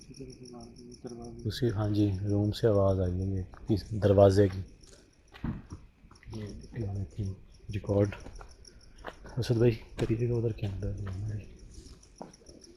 उसी हाँ जी रूम से आवाज़ आई है ये दरवाज़े की रिकॉर्ड असद भाई करिएगा उधर अंदर